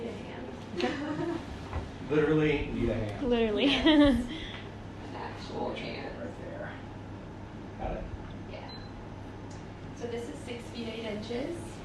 a hand. Literally need a hand. Literally. Yes. An actual hand. Right there. Got it? Yeah. So this is six feet eight inches.